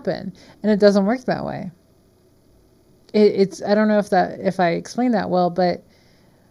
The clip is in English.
happen. And it doesn't work that way it, it's I don't know if that if I explained that well, but